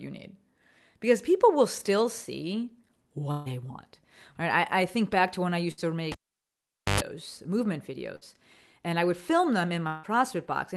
you need. Because people will still see what they want. Right? I, I think back to when I used to make videos, movement videos, and I would film them in my CrossFit box.